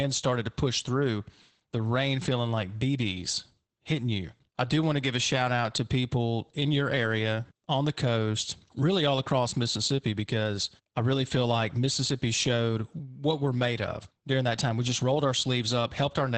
wind started to push through the rain feeling like BBs hitting you. I do want to give a shout out to people in your area, on the coast, really all across Mississippi, because I really feel like Mississippi showed what we're made of during that time. We just rolled our sleeves up, helped our